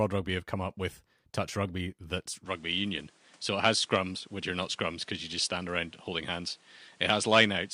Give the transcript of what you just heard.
Rugby have come up with touch rugby that's rugby union, so it has scrums, which are not scrums because you just stand around holding hands. It has lineouts,